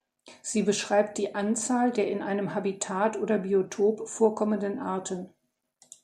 Sie beschreibt die Anzahl der in einem Habitat oder Biotop vorkommenden Arten.